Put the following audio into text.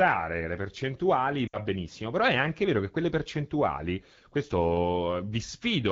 abbassare le percentuali benissimo, però è anche vero che quelle percentuali, questo eh, vi sfido